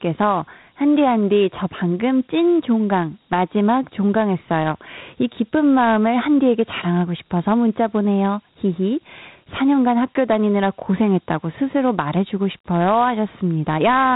한디한디 저 방금 찐 종강 마지막 종강했어요. 이 기쁜 마음을 한디에게 자랑하고 싶어서 문자 보내요. 히히 4년간 학교 다니느라 고생했다고 스스로 말해주고 싶어요 하셨습니다. 야